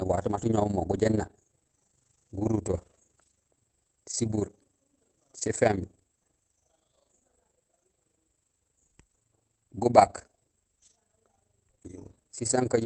néwato mat uñoow mo gujééna: guruto, sibuur, siféémb, gabak, sisankajumo,